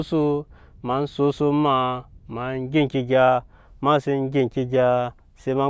soso ma soso maa ema gya eŋke egya ema sen gya eŋke egya se ma